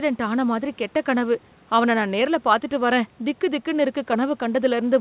accident ஆன மாதிரி கெட்ட கனவு, அவன நான் நேர்ல பாத்திட்டுவறன் திக்கு திக்குனு இருக்கு கனவு கண்டதுல இருந்து